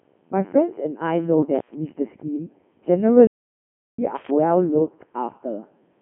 my friends and I know that with the scheme generally we are well looked after